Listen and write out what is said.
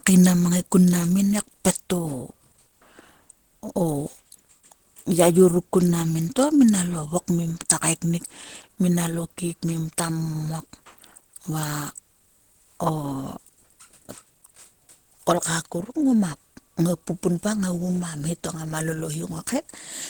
kain nama ngai kun mnam min he kpet o o yayor ruk kun mnam minto. Minalo vok ngim kat kaek nik to minalo keik ngim kta mmok va o kolkhek a kuruk ngoma pupunpa kngai ko ma mhe to ngoma lol o hi ngo khek.